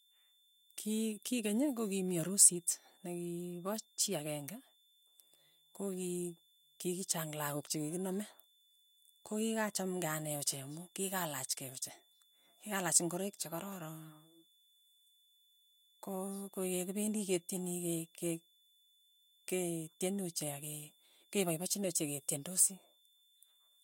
Ki- kikeny ko ki mii arusit nekipo chii akenge ko kii, ki kichang lakok chikikiname, kokikacham kei ane ochei amu kikalach kei ochei, kikalach ngoroik che kororon ko koyekipendi ketyeni ke- ke ketyeni ochei ake- kepaipachini ochei ketyendosi,